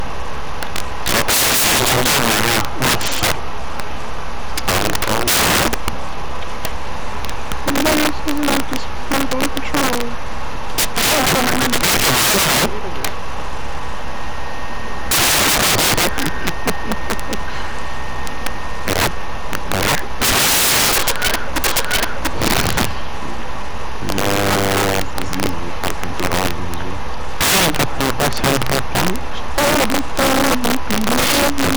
Oh, I should have jumped down here, huh? Oh, fuck. L -O oh, I'm up. look at me, look at me. we had Go ahead. yes, this is fucking play hard. I ain't got no good time to go. I'm